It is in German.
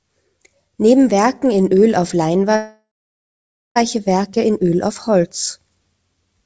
Neben Werken in Öl auf Leinwand, zahlreiche Werke in Öl auf Holz.